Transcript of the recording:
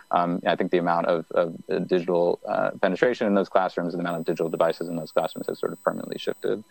um, i think the amount of, of digital uh, penetration in those classrooms and the amount of digital devices in those classrooms has sort of permanently shifted